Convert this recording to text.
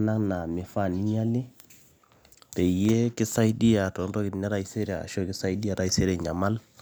naa mifaa ninyiali peyie kisaidia toontokitin etaisere ashu kisaidia taisere inyamal